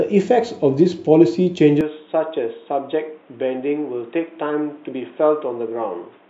the effects of these policy changes such as subject banding will take time to be felt on the ground